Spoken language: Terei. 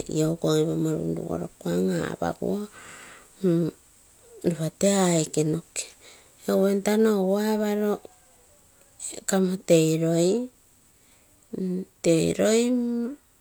pimo run rugo toto puguine apakuo ropa tee aike nokee, egu entano egu aparoo kamo tei loi,